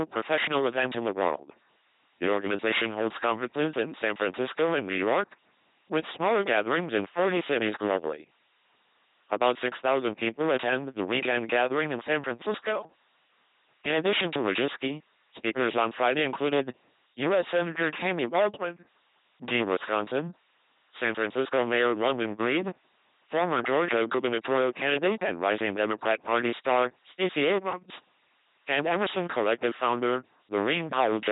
professional event in the world. The organization holds conferences in San Francisco and New York, with smaller gatherings in 40 cities globally. About 6,000 people attend the weekend gathering in San Francisco. In addition to Wojcicki, speakers on Friday included U.S. Senator Tammy Baldwin, D. Wisconsin, San Francisco Mayor London Breed, former Georgia gubernatorial candidate and rising Democrat Party star Stacey Abrams, and Emerson Collective founder Laurene Powell